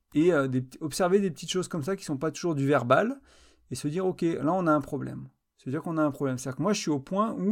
Et observer des petites choses comme ça qui sont pas toujours du verbal et se dire, ok, là, on a un problème. Se dire qu'on a un problème. C'est-à-dire que moi, je suis au point où,